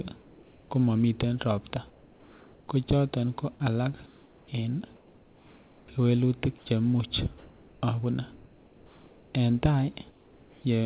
komomiten ropta kochoton ko alak en kewelutik cheimuch obune en tai yon